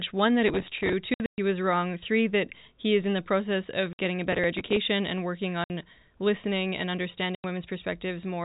one, that it was true, two, that he was wrong, three, that he is in the process of getting a better education and working on listening and understanding women's perspectives